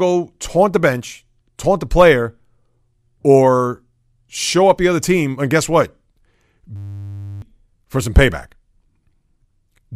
go taunt the bench, taunt the player, or show up the other team, and guess what? for some payback.